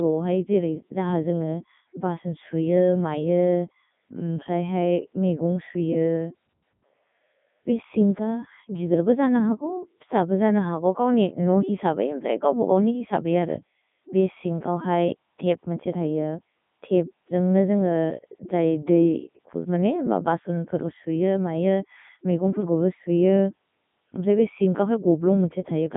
बोलो है, जेरै जह जेन्ग बसुन् सुय, मय, प्रए है मेगुन्ग् सुय, बे सिन् क गिज्र्ब जन हको, सब जन हको, कौनि नोन् हि सब य, प्रए कौबो कौनि हि सब य र। भे सिन् कौ है तेप् मन्छे थय, तेप् जेन्ग जेन्ग जै देय् खुज् मने, बसुन् पुर्गो सुय, मय, मेगुन्ग् पुर्गो सुय, बे सिन् कौ है गोब्लोन्ग् मन्छे थय क